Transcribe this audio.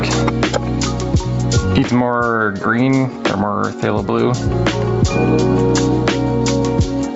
Needs more green or more phthalo blue.